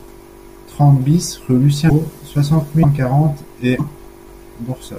trente BIS rue Lucien Hubaut, soixante mille quarante et un Boursonne